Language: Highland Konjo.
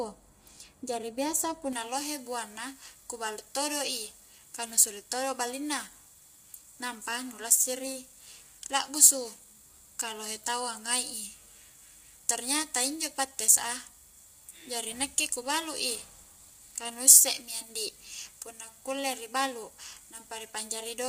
ku jari biasa punna lohe buanna ku balu todo i ka nu suli todo ballinna nampa nu lassiri lakbusu ka lohe tau a ngai i ternyata injo pattes a, jari nakke ku balu i nu usse mi andi punna kulle ri balu nampa ri panjari